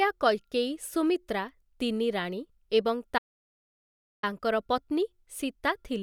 କୈକେୟୀ, ସୁମିତ୍ରା ତିନି ରାଣୀ ଏବଂ ତାଙ୍କର ପତ୍ନୀ ସୀତା ଥିଲେ